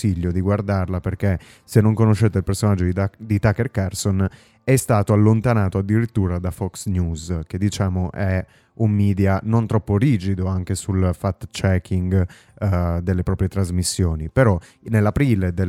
di guardarla perché se non conoscete il personaggio di, da- di Tucker Carson, è stato allontanato addirittura da Fox News, che diciamo è un media non troppo rigido anche sul fact checking uh, delle proprie trasmissioni. Però nell'aprile del